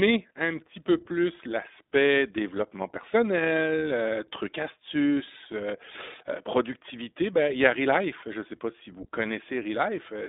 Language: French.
aimez un petit peu plus l'aspect développement personnel, euh, trucs astuces, euh, euh, productivité, ben, il y a ReLife. Je ne sais pas si vous connaissez ReLife.